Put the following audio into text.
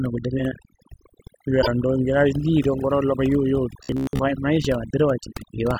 wullimia, yowo ndu vilaj ndiyediwaye, nguro loku yuwu yuwu tendi ngufayi mayi cafandiro waljina geyiwa